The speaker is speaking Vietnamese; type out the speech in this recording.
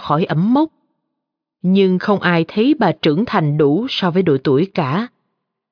khỏi ẩm mốc. Nhưng không ai thấy bà trưởng thành đủ so với độ tuổi cả.